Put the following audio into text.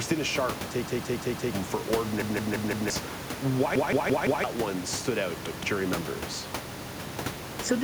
Christina Sharpe taking that one home for Ordinary Notes. Why do you think that one stood out to the jury members? So